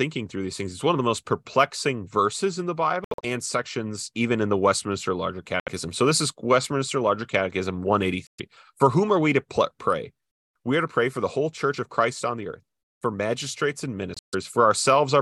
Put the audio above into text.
thinking through these things, it's one of the most perplexing verses in the Bible and sections even in the Westminster Larger Catechism. So this is Westminster Larger Catechism 183. For whom are we to pl- pray? We are to pray for the whole church of Christ on the earth, for magistrates and ministers, for ourselves, our